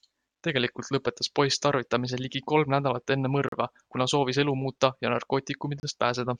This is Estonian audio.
Tegelikult lõpetas poiss tarvitamise ligi kolm nädalat enne mõrva, kuna soovis elu muuta ja narkootikumidest pääseda.